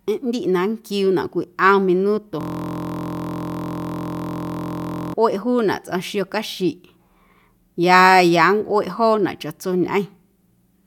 ꞌndiꞌ na nnquiuunaꞌ cwii ꞌom minuto nncꞌueꞌ juunaꞌ tsꞌom xio caxiꞌ ya ya nncꞌueꞌ joonaꞌ chaꞌtsoñꞌeⁿ